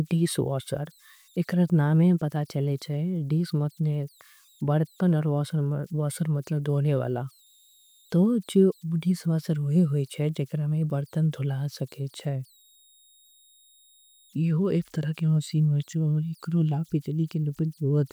एकरा नामे सी पता चले छे डिश वाश मतलब। बरतन धोए वाला जेकरा में बरतन धुला सके। छे ईहो एक तरह के मशीन होय छे